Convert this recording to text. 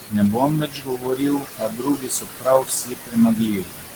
ne bom več govoril, a drugi so prav vsi premagljivi.